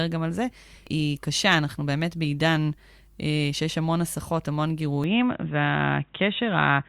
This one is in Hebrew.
גם על זה, היא קשה. אנחנו באמת בעידן אה, שיש המון הסחות, המון גירויים, והקשר